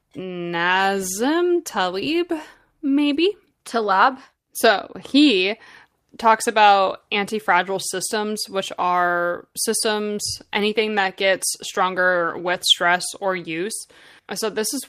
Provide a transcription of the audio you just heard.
Nassim Taleb, maybe? Talab. So he talks about anti fragile systems, which are systems, anything that gets stronger with stress or use. So, this is